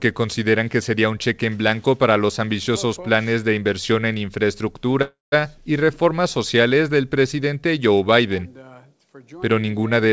consideran que sería un cheque en blanco para los ambiciosos planes de inversión en infraestructura y reformas sociales del presidente Joe Biden pero ninguna de